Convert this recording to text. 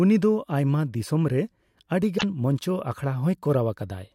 ᱩᱱᱤ ᱫᱚ ᱟᱭᱢᱟ ᱫᱤᱥᱚᱢᱨᱮ ᱟᱹᱰᱤᱜᱟᱱ ᱢᱚᱧᱪᱚ ᱟᱠᱷᱲᱟ ᱦᱚᱸᱭ ᱠᱚᱨᱟᱣ ᱟᱠᱟᱫᱟᱭ ᱾